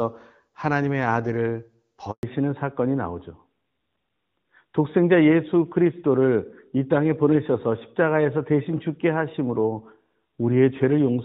하나님의 아들을 버리시는 사건이 나오죠. 독생자 예수 그리스도를 이 땅에 보내셔서 십자가에서 대신 죽게 하심으로 우리의 죄를